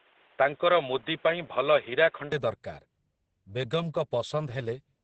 ତାଙ୍କର ମୁଦି ପାଇଁ ଭଲ ହୀରା ଖଣ୍ଡେ ଦର୍କାର୍, ବେଗମ୍‌ଙ୍କ ପସନ୍ଦ ହେଲେ,